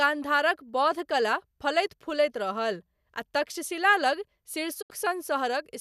गान्धारक बौद्ध कला फलैत फूलैत रहल, आ तक्षशिला लग सिरसुख सन शहरक